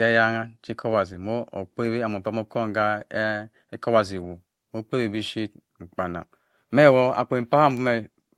enyan che kuwase mma moh kpewi aneng pam okon che ekowase wuh moh kpewi be shit mpanem meh whoh akpen pam mmi